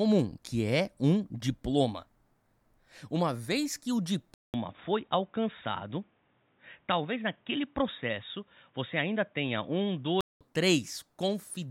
comum, que é um diploma. Uma vez que o diploma foi alcançado, talvez naquele processo você ainda tenha um, dois ou três